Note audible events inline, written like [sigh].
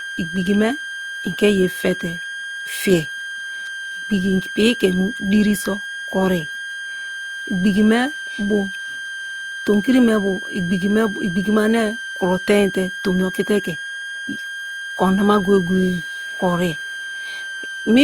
igbigime i ke ye fete fiye igbigi piki ke mu divi so korie igbigi me bo, tomi kiri me bo igbigi me ane kuro tenite tomi okite ke [hesitation] korinama go-gee korie mi